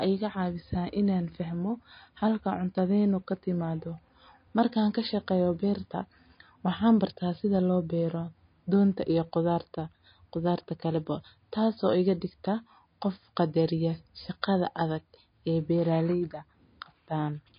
ibarta meesha cuntadeyna aay ka imaato waxaan qabta shaqa adag waxana qadariya shaqada beeraleyda waxaan